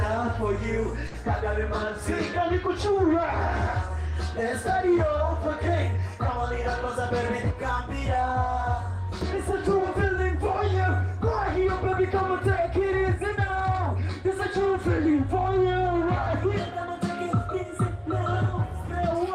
for you. Kagame man, sika ni kuchura. it.